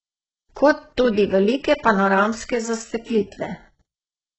Kot tudi velike panoramske zasteklitve.